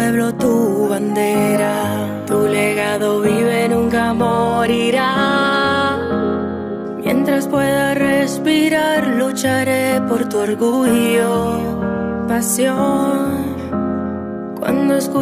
pueblo, tu bandera. Tu legado vive, nunca morirá. Mientras pueda lucharé por tu orgullo, pasión. Cuando